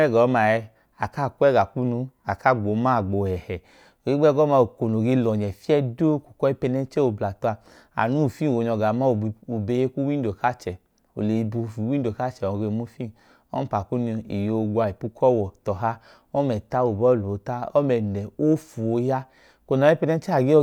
nmẹga ọma ẹẹ, a kaa kwu ẹga kunu u, a kaa gboo ma, gboo hẹhẹ. Ohigbu ẹgọma, ẹẹ noo ge lọnyẹ fiyẹ duu eko ọyipẹnẹnchẹ ooblatu a, anu wẹ ufim oogaa ma obehe ku uwindo ku achẹ, o leyi bu uwindo ku achẹ yọ ge ma ufim. Ọmpa kunu, iye oogwa ipu ku ọwọ tọha, ọmẹta ubọọlu oota, ọmẹnẹ, ofu ooya. Eko nẹ a wẹ ọyipẹnẹnchẹ a, a gee yọ